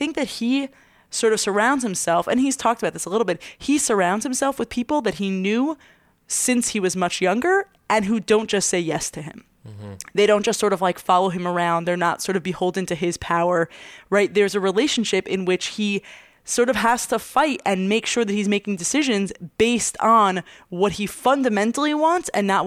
think that he sort of surrounds himself, and he's talked about this a little bit, he surrounds himself with people that he knew since he was much younger and who don't just say yes to him. Mm-hmm. They don't just sort of like follow him around. They're not sort of beholden to his power, right? There's a relationship in which he sort of has to fight and make sure that he's making decisions based on what he fundamentally wants and not